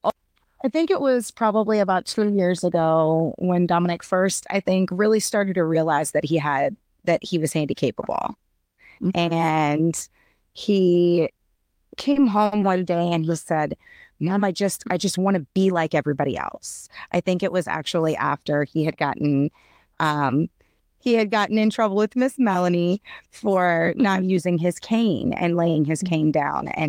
I think it was probably about two years ago when Dominic first, I think, really started to realize that he had that he was handicapable. Mm-hmm. And he came home one day and he said, Mom, I just I just want to be like everybody else. I think it was actually after he had gotten um he had gotten in trouble with Miss Melanie for not using his cane and laying his mm-hmm. cane down and